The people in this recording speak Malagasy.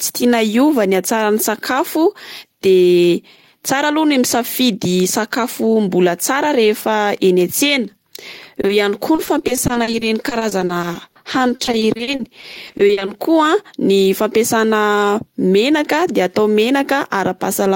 tsy tiana hiova ny hatsaran'ny sakafo de tsara aloha ny misafidy sakafo mbola tsara rehefa eny antsena, eo ihany koa ny fampiasana ireny karazana hanitra ireny, eo ihany koa a ny fampiasana menaka de atao menaka ara-pahasalamana